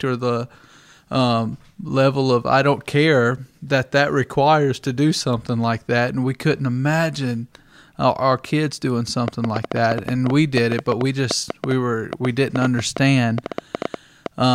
or the um, level of I don't care that that requires to do something like that. And we couldn't imagine uh, our kids doing something like that and we did it but we just we were we didn't understand